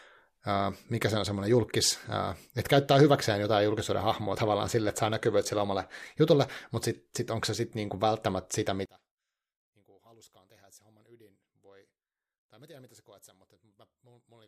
Uh, mikä se on semmoinen julkis, uh, että käyttää hyväkseen jotain julkisuuden hahmoa tavallaan sille, että saa näkyvyyttä sillä omalle jutulle, mutta sitten sit onko se sitten niin välttämättä sitä, mitä niinku haluskaan tehdä, että se homman ydin voi tai mä tiedän, mitä sä koet sen, mutta mä, mulla, mulla